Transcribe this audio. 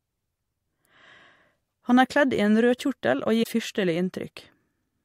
Han er kledd i en rød kjortel og et fyrstelig inntrykk.